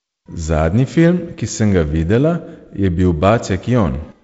Zadnji film, ki sem ga videla, je bil Bacek Jon.